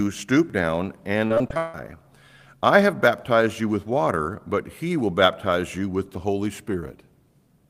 stoop down and untie. I have baptized you with water, but he will baptize you with the Holy Spirit.